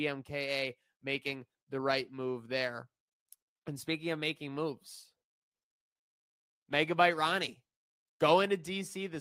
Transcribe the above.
GMKA making the right move there. And speaking of making moves, Megabyte Ronnie going to DC this